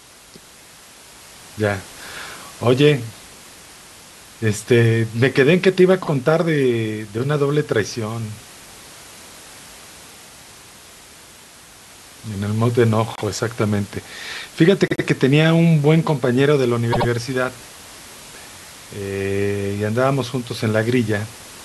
ya. Oye, este, me quedé en que te iba a contar de, de una doble traición en el Maut de enojo, exactamente. Fíjate que tenía un buen compañero de la universidad eh, y andábamos juntos en la grilla